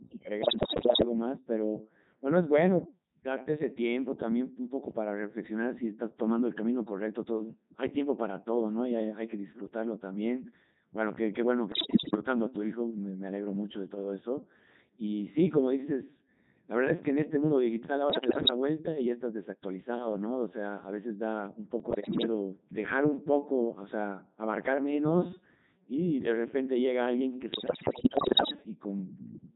agregando algo, algo más, pero bueno, es bueno darte ese tiempo también un poco para reflexionar si estás tomando el camino correcto, todo. Hay tiempo para todo, ¿no? Y hay, hay que disfrutarlo también. Bueno, qué, qué bueno que estés disfrutando a tu hijo, me, me alegro mucho de todo eso. Y sí, como dices, la verdad es que en este mundo digital ahora te das la vuelta y ya estás desactualizado, ¿no? O sea, a veces da un poco de miedo dejar un poco, o sea, abarcar menos y de repente llega alguien que se las sabe todas y con,